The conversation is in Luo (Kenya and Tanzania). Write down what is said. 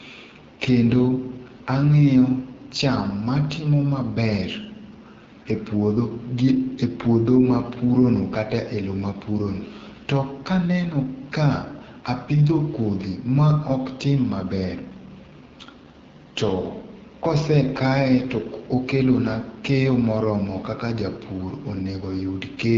Kendo angíyo cham matimo maber e puodho gi, e puodho ma apurono, kata e lowo ma apurono. To ka aneno ka apidho kodhi ma oktim maber, to kosekaye to okokelona keyo moromo kaka japur onego oyud